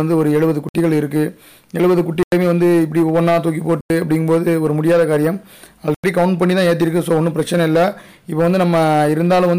வந்து ஒரு எழுபது குட்டிகள் இருக்குது எழுபது குட்டிகளையுமே வந்து இப்படி ஒவ்வொன்றா தூக்கி போட்டு அப்படிங்கும்போது ஒரு முடியாத காரியம் ஆல்ரெடி கவுண்ட் பண்ணி தான் ஏற்றிருக்கு ஸோ ஒன்றும் பிரச்சனை இல்லை இப்போ வந்து நம்ம இருந்தாலும் வந்து